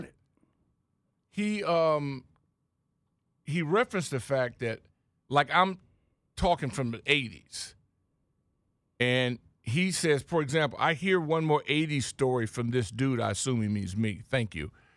it? He um he referenced the fact that like I'm talking from the 80s. And he says, for example, I hear one more 80s story from this dude, I assume he means me. Thank you.